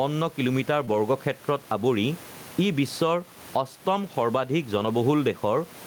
বাৱন্ন কিলোমিটাৰ বৰ্গ ক্ষেত্ৰত আৱৰি ই বিশ্বৰ অষ্টম সৰ্বাধিক জনবহুল দেশৰ